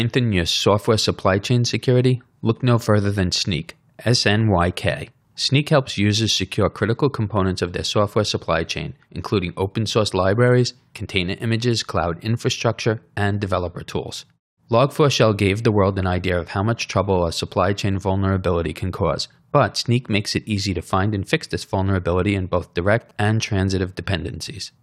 strengthen your software supply chain security? Look no further than Sneak, SNYK. Sneak helps users secure critical components of their software supply chain, including open source libraries, container images, cloud infrastructure, and developer tools. Log4Shell gave the world an idea of how much trouble a supply chain vulnerability can cause but Snyk makes it easy to find and fix this vulnerability in both direct and transitive dependencies.